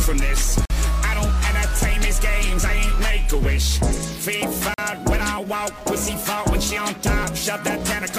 from this. I don't entertain these games. I ain't make a wish. Feet fight when I walk, pussy fought when she on top. Shove that tentacle